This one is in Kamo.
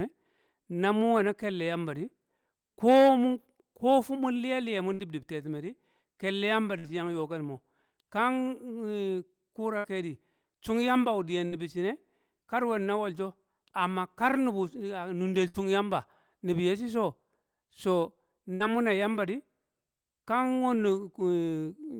na mun nwe na kello Yamba di ko mun- ko mun liye liye mun dib- dib tetime di, kelle Yamba di shi yang ya kel mo kan kura kedi, shung Yamba diyen mii di shin e, ka duwe di na wol so amma kar nibu an nun- del chung Yamba, nibi ye shi so- so namu no Yamba di, ka wanne